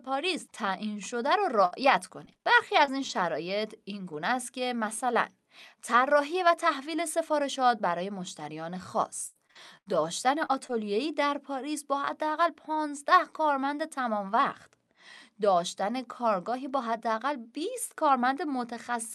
پاریس تعیین شده رو رعایت کنه برخی از این شرایط این گونه است که مثلا طراحی و تحویل سفارشات برای مشتریان خاص داشتن آتلیه‌ای در پاریس با حداقل 15 کارمند تمام وقت داشتن کارگاهی با حداقل 20 کارمند متخصص